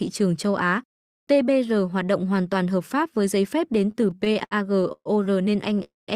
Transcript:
thị trường châu Á. TBR hoạt động hoàn toàn hợp pháp với giấy phép đến từ PAGOR nên anh